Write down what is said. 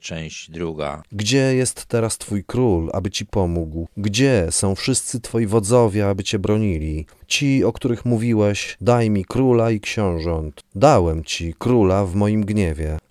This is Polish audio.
część 2. Gdzie jest teraz Twój król, aby Ci pomógł? Gdzie są wszyscy Twoi wodzowie, aby Cię bronili? Ci, o których mówiłeś, daj mi króla i książąt. Dałem Ci króla w moim gniewie,